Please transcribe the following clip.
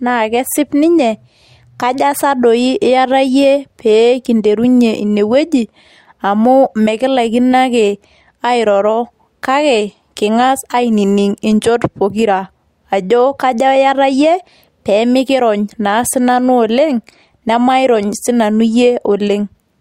naa kesip ninye, kaja sa doi iata yie pe kinterunye inewueji amu mikilaikino ake airoro? Kake, king'as ainining' inchot pokira, ajo kaja iata yie pe mikiirony na sinanu oleng',nemairony sinanu yie oleng'.